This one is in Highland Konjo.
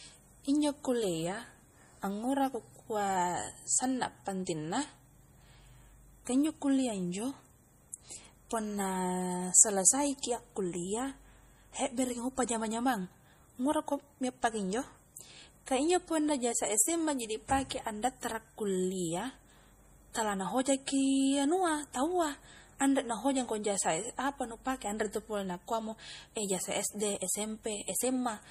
Injo kuliah iya angura ku kua sanna pentingna, kah injo kuliah injo punna selesaiki akkuliah, hebbereki nguppa jama-jamang, ngura ku mie pakunjo kah iya punna ijazah sma ji dipake andattara kuliah tala nahojaki anua taua, anre nahoja ko jasa apa nu pake, anre ntu pole nakuamo jasa sd, smp, sma,